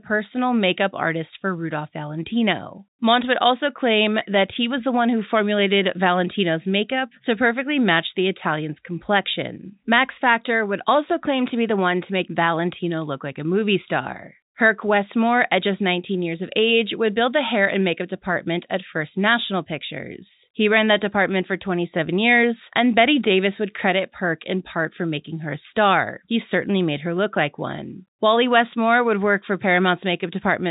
personal makeup artist for Rudolph Valentino. Mont would also claim that he was the one who formulated Valentino's makeup to perfectly match the Italian's complexion. Max Factor would also claim to be the one to make Valentino look like a movie star. Perc Westmore, at just 19 years of age, would build the hair and makeup department at First National Pictures. He ran that department for 27 years, and Bette Davis would credit Perc in part for making her a star. He certainly made her look like one. Wally Westmore would work for Paramount's makeup department